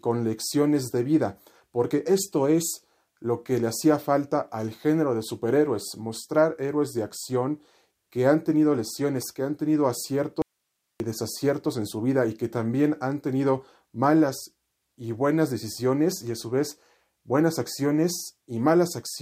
con lecciones de vida, porque esto es lo que le hacía falta al género de superhéroes, mostrar héroes de acción que han tenido lesiones, que han tenido aciertos y desaciertos en su vida y que también han tenido malas y buenas decisiones y a su vez buenas acciones y malas